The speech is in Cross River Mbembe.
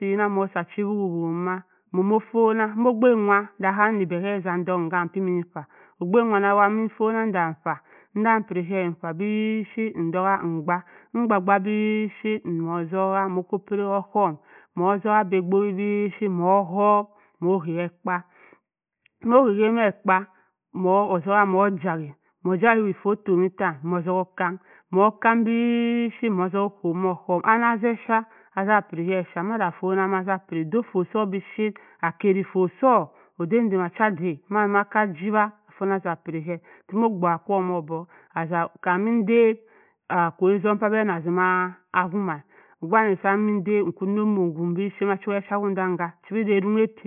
achi voko voko ma momo ofobhanne mo ogbu wa du hamin etzam ndonk iyam pa ogbb immi ofonna da paa nndhe piri me mpaa bipuyit edokbu mbakk mbaak daak be bipuyirt nwa ozubua okko piri k’ohohun mo zwuha be aboki bipuyit mo houk mo ha kekpa mo ohap me ekpa mo ozubua mo chayi. mo chayi for ttonni attan mo zu buo kanng mo kanng bipuyit mo ozubua kwu k’ohohm anna aze epuya aza piri ke epuya mada afonbua aza piri dok ffot so bipuyit akari fott. Su odan-chama da aka ejibu affonbu asa piri bhe zimo agbugha kwu mo obong asa kaam immi dap akwoungi song che be ma azimma bhumma ogba wani em dap nnki na muo bipuyirt mache epuya wonder kka giwi arok anna pyi